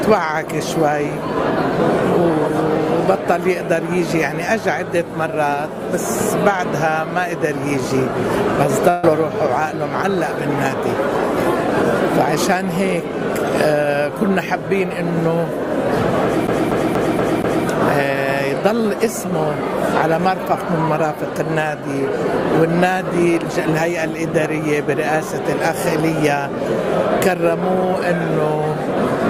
توعك شوي وبطل يقدر يجي يعني اجى عدة مرات بس بعدها ما قدر يجي بس ضله روحه وعقله معلق بالنادي فعشان هيك آه، كنا حابين انه آه، يضل اسمه على مرفق من مرافق النادي والنادي الهيئة الإدارية برئاسة الأخ إيليا كرموه انه